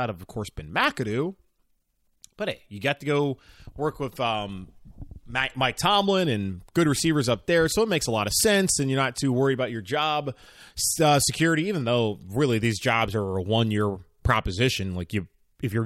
of, of course, Ben McAdoo, but hey, you got to go work with um, Mike Tomlin and good receivers up there, so it makes a lot of sense, and you're not too worried about your job uh, security. Even though really these jobs are a one year proposition, like you, if your